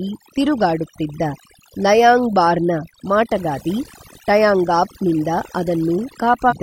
ತಿರುಗಾಡುತ್ತಿದ್ದ ಲೈಯಾಂಗ್ಬಾರ್ನ ಮಾಟಗಾತಿ ಟೈಯಾಂಗಾಪ್ ನಿಂದ ಅದನ್ನು ಕಾಪಾಡಿಕೊಂಡು ಬರುತ್ತಿದ್ದರು